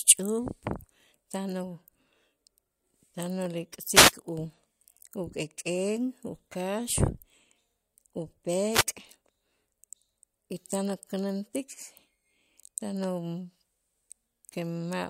ixch'up tan u tan ulik'sik u- uk'ek'en, ukax, upek' y tan ukänäntik tan u que ma'